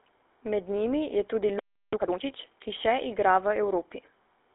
Med njimi tudi Luka Dončić, ki še igra v Evropi.